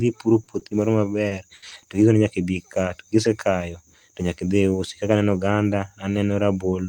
ipuro puothi moro maber, to nyiso ni nyaka ibi ikaa, kisekayo to nyaka idhii iusi. Kaka aneno oganda, aneno rabolo,